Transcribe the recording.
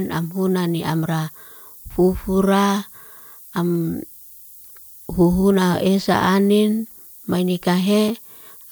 amhuna ni amra fufura, am huhuna esa anin mai nikahe